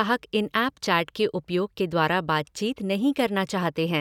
ग्राहक इन app chat के उपयोग के द्वारा बातचीत नहीं करना चाहते हैं।